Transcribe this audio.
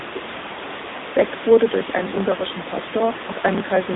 Beck wurde durch einen ungarischen Pastor auf einem calvinistischen